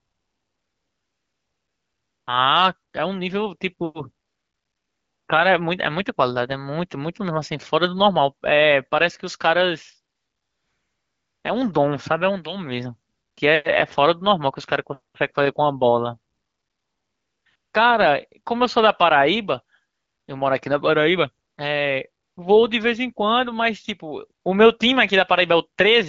Ah, é um nível, tipo, cara, é muito, é muita qualidade, é muito, muito mesmo assim, fora do normal. É, parece que os caras. É um dom, sabe? É um dom mesmo. Que é, é fora do normal que os caras conseguem fazer com a bola. Cara, como eu sou da Paraíba, eu moro aqui na Paraíba, é, vou de vez em quando, mas, tipo, o meu time aqui da Paraíba é o treze